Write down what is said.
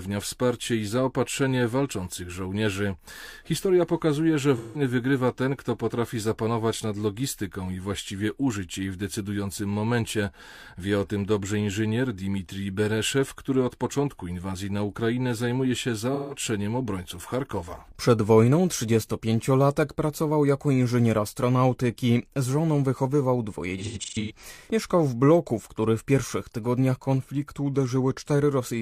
wsparcie i zaopatrzenie walczących żołnierzy. Historia pokazuje, że wojny wygrywa ten, kto potrafi zapanować nad logistyką i właściwie użyć jej w decydującym momencie. Wie o tym dobrze inżynier Dmitrij Bereszew, który od początku inwazji na Ukrainę zajmuje się zaopatrzeniem obrońców Charkowa. Przed wojną 35-latek pracował jako inżynier astronautyki, z żoną wychowywał dwoje dzieci. Mieszkał w bloku, w który w pierwszych tygodniach konfliktu uderzyły cztery rosyjskie